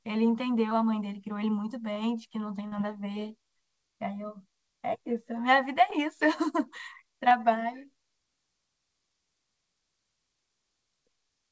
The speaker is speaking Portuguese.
ele entendeu, a mãe dele criou ele muito bem, de que não tem nada a ver. E aí eu, é isso, a minha vida é isso. Trabalho.